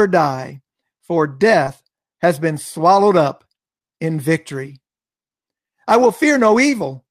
die, for death has been swallowed up in victory. I will fear no evil